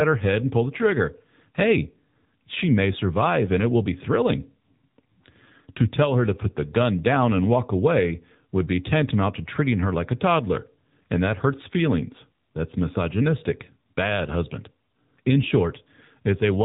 at her head, and pull the trigger. Hey, she may survive and it will be thrilling. To tell her to put the gun down and walk away would be tantamount to treating her like a toddler, and that hurts feelings. That's misogynistic. Bad husband. In short, it's a one